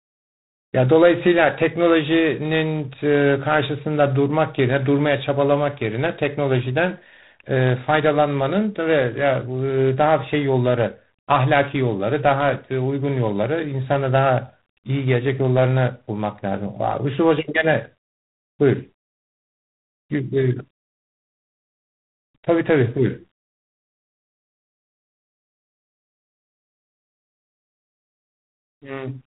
Ya dolayısıyla teknolojinin e, karşısında durmak yerine, durmaya çabalamak yerine teknolojiden e, faydalanmanın da ve ya, e, daha şey yolları, ahlaki yolları, daha e, uygun yolları, insana daha iyi gelecek yollarını bulmak lazım. Aa, Yusuf Hocam gene buyur. E, e, Tabii tabii buyur. Hmm.